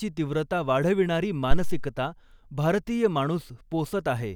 तीव्रता वाढविणारी मानसिकता भारतीय माणूस पोसत आहे.